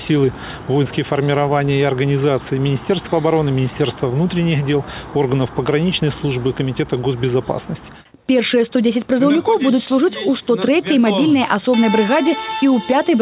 силы, воинские формирования и организации Министерства обороны, Министерства внутренних дел, органов пограничной службы, Комитета госбезопасности. Первые 110 прызыўнікоў будут служить у 103 й мобильной особной бригаде и у ў пятай